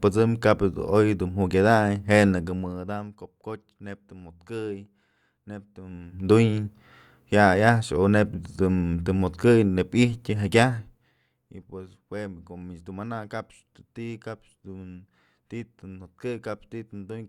pësëm po kap dun oy du jukyatayn jenë'ë dun mëdadayn ko'op kotyë neyb duj mjëtkëy neyb dun tuyn jaya'ay a'ax o neyb tëm jëtkëy neyn ijtyë jekyajtyë y pues jue ko'o mich dun manañ kapch dun ti'i kabch dun ti'i të jatkëy kapch ti'i tën duñ o